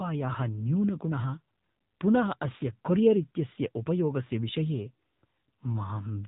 सेवायाः न्यूनगुणः पुनः अस्य कोरियर् इत्यस्य उपयोगस्य विषये मां